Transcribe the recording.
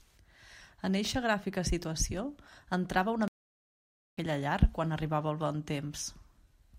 En eixa gràfica situació entrava una aquella llar quan arribava el bon temps.